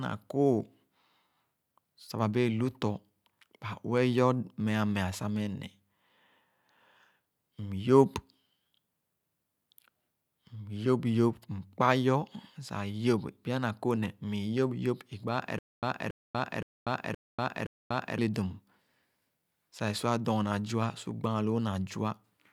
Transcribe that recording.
na kooh sah ba bẽẽ lu tɔ, ba ue-e yõr me-al, me-al sah meh neh. M-yóp, m-yóp yóp, m-kpa yór sah yóp, pya na kooh ne mm i-yóp yóp i-gbãã ẽrẽ m-ledum sah é sua dɔɔna zua su gbããn na zua